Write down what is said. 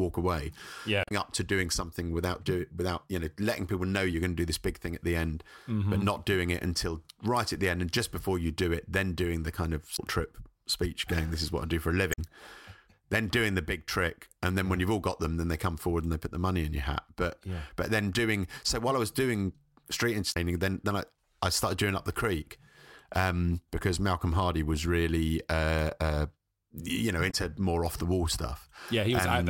walk away. Yes. up to doing something without do without, you know, letting people know you're going to do this big thing at the end, mm-hmm. but not doing it until right at the end and just before you do it, then doing the kind of guilt trip speech going, This is what I do for a living then doing the big trick and then when you've all got them then they come forward and they put the money in your hat but yeah. but then doing so while i was doing street entertaining then then i, I started doing up the creek um, because Malcolm Hardee was really uh, uh, you know into more off the wall stuff yeah he was and,